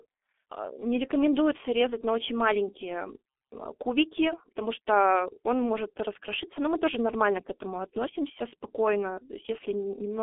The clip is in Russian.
А, не рекомендуется резать на очень маленькие э, кубики, потому что он может раскрошиться, но мы тоже нормально к этому относимся, спокойно. Если немножко